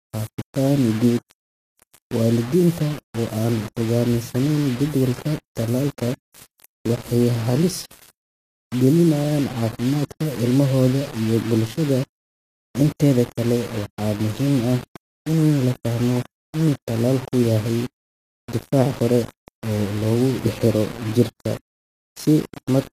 faafitaan guud. Waalidiinta oo aan u hoggaansamin jadwalka talaalka waxay halis gelinayaan caafimaadka ilmahooda iyo bulshada inteeda kale. Waxaa muhiim ah in la fahmo in talaalku yahay difaac hore oo lagu xiro jirka, si marka